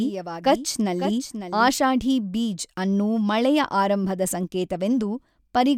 ಕಛ್ ನಲ್ಲಿ ಆಶಾಢಿ ಬೀಜ್ ಅನ್ನು ಮಳೆಯ ಆರಂಭದ ಸಂಕೇತವೆಂದು